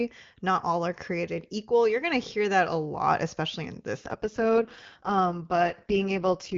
Not all are created equal. You're going to hear that a lot, especially in this episode. Um, but being able to